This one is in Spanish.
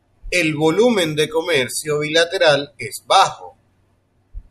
El volumen de comercio bilateral es bajo.